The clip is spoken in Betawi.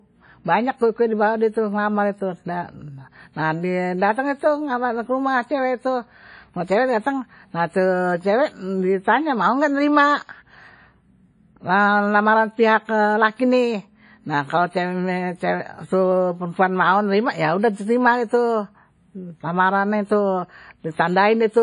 banyak kue-kue dibawa dia tuh, ngelamar tu. Nah, dia datang tu ke rumah cewek tu. Nah, cewek ditanya, mau enggak nerima lamaran pihak laki nih. Nah, kalau cewek tu perempuan mau nerima, ya udah terima tu lamarannya tu, ditandain tu